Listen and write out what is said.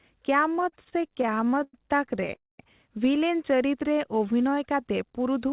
'ᱠᱮᱭᱟᱢᱚᱛ ᱥᱮ ᱠᱮᱭᱟᱢᱚᱛ ᱛᱚᱠ' ᱼᱨᱮ ᱵᱷᱤᱞᱮᱱ ᱪᱚᱨᱤᱛ ᱨᱮ ᱚᱵᱷᱤᱱᱚᱭ ᱠᱟᱛᱮ ᱯᱩᱨᱩᱫᱷᱩᱞ